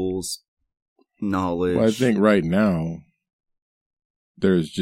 tools knowledge well, i think right now there's